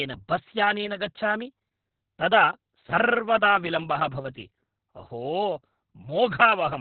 बस्यानेन गच्छामि, तदा सर्वदा विलम्बः भवति, अहो मोघावहम्!